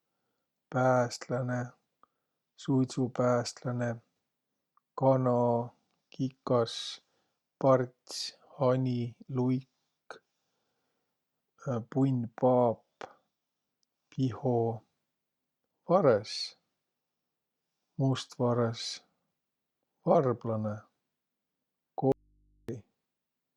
pääsläne, suidsupääsläne, kana, kikas, parts, hani, luik, punnpaap, piho, varõs, mustvarõs, varblanõ, koolibri.